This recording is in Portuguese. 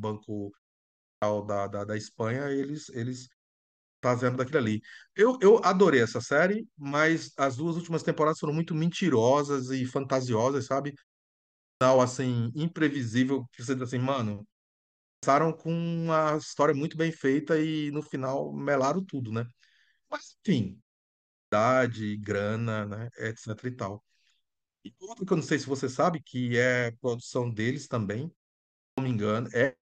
Banco Central da, da, da Espanha, eles eles se fantasiaram daquilo ali. Eu, eu adorei essa série, mas as duas últimas temporadas foram muito mentirosas e fantasiosas, sabe? final assim imprevisível que você diz assim, mano, começaram com uma história muito bem feita e no final melaram tudo, né? Mas enfim, popularidade, grana, né, etc e tal. E outro que eu não sei se você sabe, que é produção deles também, se me engano, é,